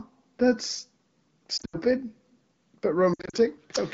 that's stupid, but romantic. Okay.